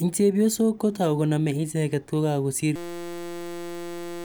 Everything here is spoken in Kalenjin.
Eng' chepyosok kotau koname icheket kokakosir